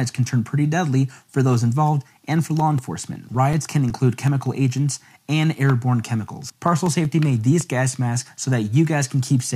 can turn pretty deadly for those involved and for law enforcement. Riots can include chemical agents and airborne chemicals. Parcil Safety made these gas masks so that you guys can keep